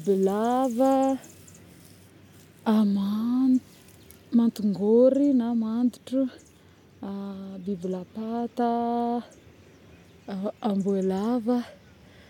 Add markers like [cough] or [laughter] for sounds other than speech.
bibilava aman…mantongory na mandotro [hesitation] biby latata amboelava